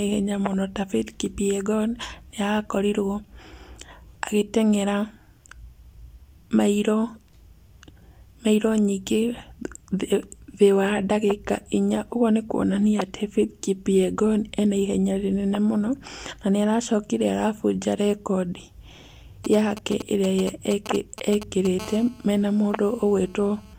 ihenya mũno ta Faith Kipyegon nĩ arakorirwo agĩteng'era mairũ, mairũ nyingĩ thĩ wa ndagĩka inya. Ũguo nĩkuonania atĩ Faith Kipyegon ena ihenya rĩnene mũno na nĩaracokire arabuta rekondi yake ĩrĩa ekĩrĩte mena mũndũ ũgwĩtwo